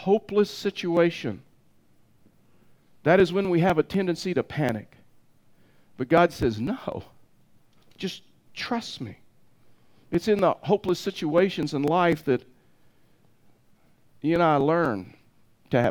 hopeless situation, that is when we have a tendency to panic. But God says, No, just trust me. It's in the hopeless situations in life that you and I learn to have